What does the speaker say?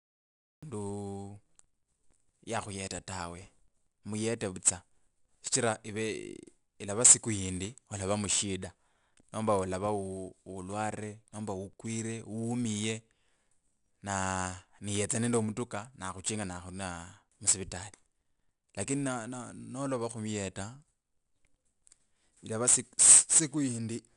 mundu yakhuyeta tawe muyete vutsa shichira ive ilava siku yindi olava mushida nomba olava u ulwatire nomba ukwire uumie na niyetsa nende omutuka kakhuchinga na khuiva musivitali lakini na no nolova khumuyeta ilava siku si siku yindi